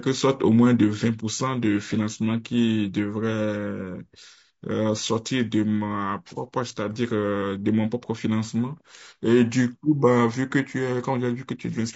quelque sorte, au moins de 20% de financement qui devrait euh, sortir de ma propre, c'est-à-dire euh, de mon propre financement. Et du coup, bah, vu que tu es, quand j'ai vu que tu es un